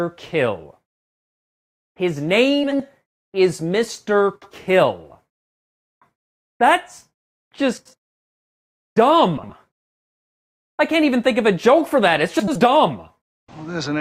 Kill. His name is Mr. Kill. That's just dumb. I can't even think of a joke for that. It's just dumb. Well, there's a name